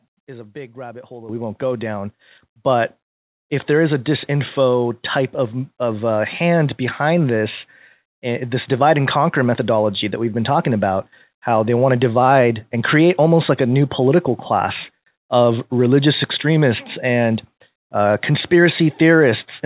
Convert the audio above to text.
is a big rabbit hole that we won't go down, but if there is a disinfo type of of uh, hand behind this, eh, this divide and conquer methodology that we've been talking about, how they want to divide and create almost like a new political class of religious extremists and uh, conspiracy theorists